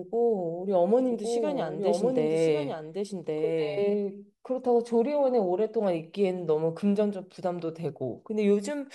되고, 우리 어머님도 시간이 안 되신데, 근데 그렇다고 조리원에 오랫동안 있기에는 너무 금전적 부담도 되고, 근데 요즘